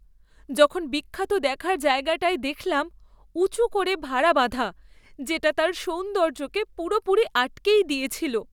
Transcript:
যখন বিখ্যাত দেখার জায়গাটায় দেখলাম উঁচু করে ভারা বাঁধা, যেটা তার সৌন্দর্যকে পুরোপুরি আটকেই দিয়েছিল।